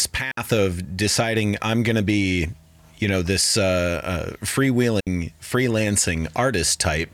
path of deciding I'm going to be, you know, this uh, uh, freewheeling, freelancing artist type,